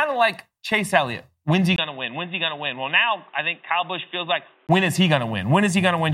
kind of like Chase Elliott. When's he going to win? When's he going to win? Well, now I think Kyle Busch feels like, when is he going to win? When is he going to win